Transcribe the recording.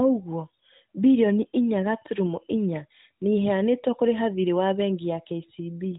ũguo, mbirioni inya gaturumo inya nĩ ĩheanĩtwo kũrĩha thirĩ wa bengi ya KCB.